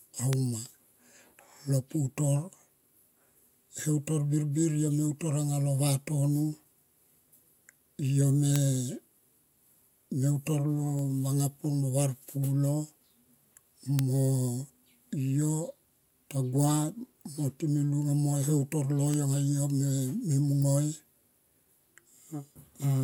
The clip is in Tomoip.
auma lo putor e heutor birbir yo me utor anga lo vatono yo me me utor lo manga pur me utor lo manga pur me varpulo mo yo tagua mo time lunga mo e heutor ano yo. Yo me mungoi